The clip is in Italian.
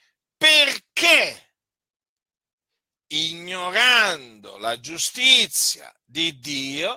Perché ignorando la giustizia di Dio